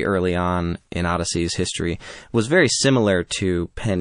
early on in Odyssey's history, was very similar to